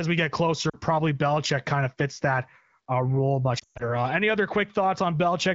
as we get closer, probably Belichick kind of fits that uh, rule much better. Uh, any other quick thoughts on Belichick